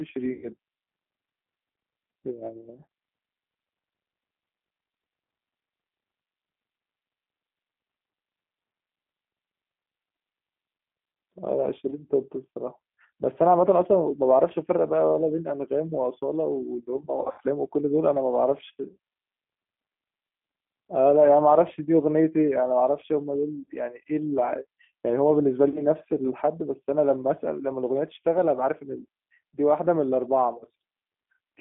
شيرين جدا يعني انا 20 توب الصراحه بس انا عامه اصلا ما بعرفش افرق بقى ولا بين انغام واصاله واللي هم واحلام وكل دول انا ما بعرفش آه لا يعني ما اعرفش دي اغنيتي انا ما اعرفش هم دول يعني ايه اللي يعني هو بالنسبه لي نفس الحد بس انا لما اسال لما الاغنيه تشتغل ابقى عارف ان دي واحده من الاربعه مثلا